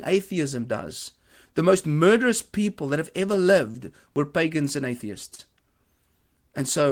atheism does. The most murderous people that have ever lived were pagans and atheists. And so